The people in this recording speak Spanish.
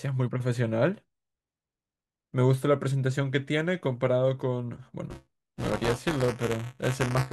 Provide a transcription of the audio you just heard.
muy profesional. Me gusta la presentación que tiene comparado con, bueno, no debería decirlo, pero es el más